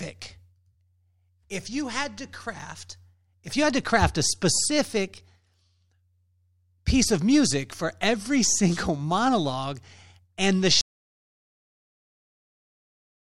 if you had to craft if you had to craft a specific piece of music for every single monologue and the show